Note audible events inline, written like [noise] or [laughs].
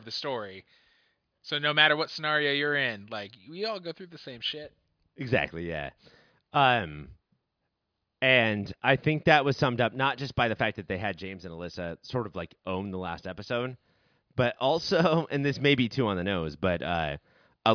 of the story. So no matter what scenario you're in, like we all go through the same shit. Exactly. Yeah. Um. And I think that was summed up not just by the fact that they had James and Alyssa sort of like own the last episode, but also, [laughs] and this may be too on the nose, but uh,